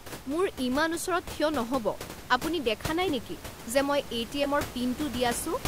মোৰ ইমান ওচৰত থিয় নহ'ব! আপুনি দেখা নাই নেকি যে মই এ.টি.এম.ৰ পিনটো দি আছোঁ?